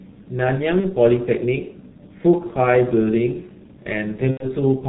Nanyang Polytechnic Fook Hai Building and Tembusu